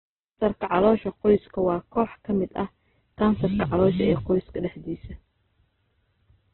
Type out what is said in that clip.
Kansarka caloosha qoyska waa koox ka mid ah kansarka caloosha ee qoyska dhexdiisa.